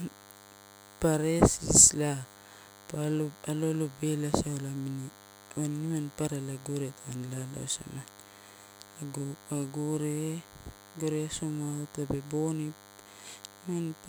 pa resisi ela pa alo, pa alo alo bela isau ela amini waini nimam, wain nimani papara ela gore tam ani lalauisamani, lago pa gore, gore asoma tape boni nimani